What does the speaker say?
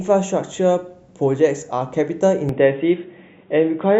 infrastructure projects are capital intensive and require